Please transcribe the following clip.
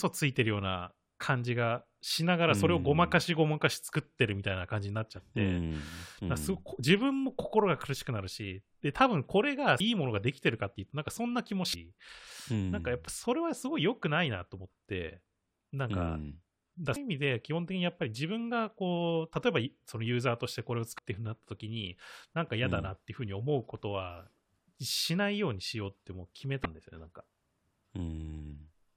ついてるような感じがしながらそれをごまかしごまかし作ってるみたいな感じになっちゃって、すご自分も心が苦しくなるしで多分これがいいいものができてるかっていうとなんかそんな気もしし、うん、なんかやっぱそれはすごい良くないなと思ってなんか、うん、だ意味で基本的にやっぱり自分がこう例えばそのユーザーとしてこれを使ていうふうになった時になんか嫌だなっていうふうに思うことはしないようにしようってもう決めたんですよねなんか。うん